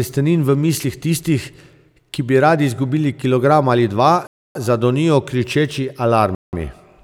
testenin v mislih tistih, ki bi radi izgubili kilogram ali dva, zadonijo kričeči alarmi.